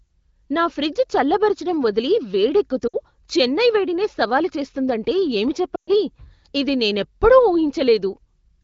నా ఫ్రిజ్ చల్లబరచడం వదిలి వేడెక్కుతూ చెన్నై వేడినే సవాలు చేస్తుందంటే ఏమి చెప్పాలి! ఇది నేనెప్పుడూ ఊహించలేదు!